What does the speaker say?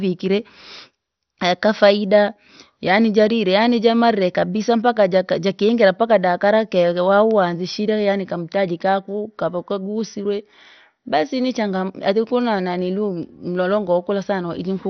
uvikire. Yakafaida yaani jamarire yaani jamarire kabisa mpaka jaka jaka ingira mpaka dakara kege wauwanzishie yaani kamtaji kaku kava kagusirive, basi ni changamo ajikuna naniliu mlolongo wakula sana waji nkuku.